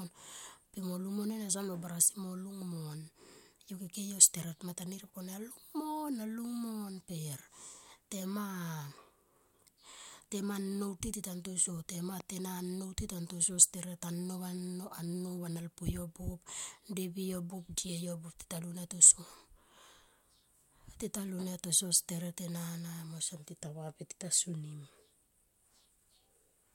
pe ma lungmonena siam ma barasi mo lungmon yokekeyo steret mo tanir ta mungkene alungmon alungmon per tema nou ti ta ntoso tema tena nou ti ta ntoso o teret anou nalpuyo buop devi yo buop die yo buop tita lunia toso tilalu unia ttosso steret enana em osem, tita ra pe tita sonin